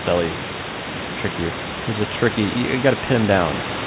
Stelly's tricky. He's a tricky. You, you got to pin him down.